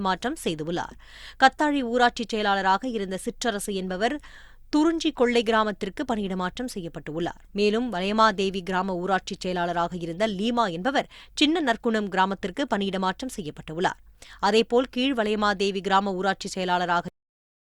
மாற்றம் செய்துள்ளார் கத்தாழி ஊராட்சி செயலாளராக இருந்த சிற்றரசு என்பவர் துருஞ்சி கொள்ளை கிராமத்திற்கு பணியிடமாற்றம் செய்யப்பட்டுள்ளார் மேலும் வளையமாதேவி கிராம ஊராட்சி செயலாளராக இருந்த லீமா என்பவர் சின்ன நற்குணம் கிராமத்திற்கு பணியிடமாற்றம் செய்யப்பட்டுள்ளார் அதேபோல் கீழ் வளையமாதேவி கிராம ஊராட்சி செயலாளராக